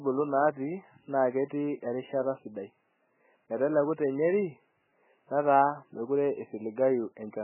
natii naa ketii erishata sidai meteleku te Nyeri nataa meekure eisiligayu enchan.